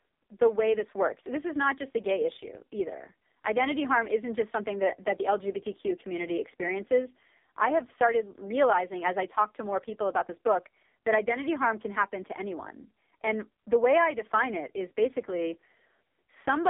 the way this works. This is not just a gay issue either. Identity harm isn't just something that, that the LGBTQ community experiences. I have started realizing as I talk to more people about this book that identity harm can happen to anyone. And the way I define it is basically somebody